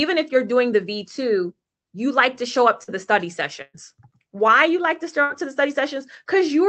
Even if you're doing the V2, you like to show up to the study sessions. Why you like to show up to the study sessions? Because you're